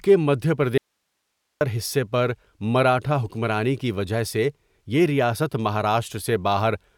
کے مدھیہ پردیش تر حصے پر مراٹھا حکمرانی کی وجہ سے یہ ریاست مہاراشٹر سے باہر